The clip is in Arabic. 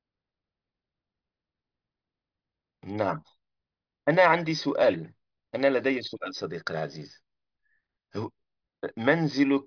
نعم أنا عندي سؤال أنا لدي سؤال صديقي العزيز منزلك